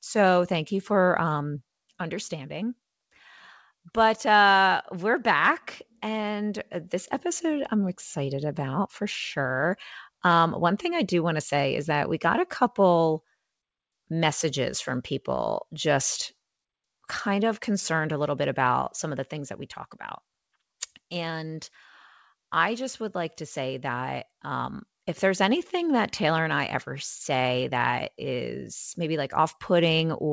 So thank you for um, understanding. But uh, we're back. And uh, this episode I'm excited about for sure. Um, one thing I do want to say is that we got a couple messages from people just kind of concerned a little bit about some of the things that we talk about. And I just would like to say that um, if there's anything that Taylor and I ever say that is maybe like off putting